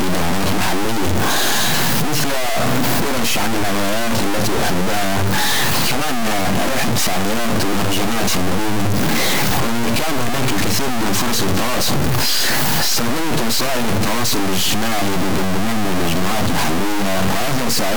في دورات رياضية ومناسبات اجتماعية، وزي ما تعرف، الناس هنا مرة طيبين. دايماً أبدأ بالكلام البسيط، وأكون فضولي حول ثقافتهم، وأحاول أتعلم من عاداتهم. كمان، تطبيقات التواصل ساعدتني